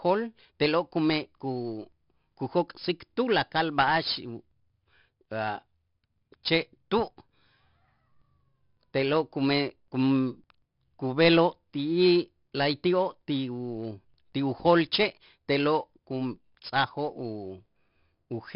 jol te'lo' kume ku- kujok'sik tulakal b'a'ax a che' tu' te'lo' kume kum- kub'eloo' ti'ij la'ayti'oo' ti u ti ujol che' te'lo' kutz'ajoo' u- uje'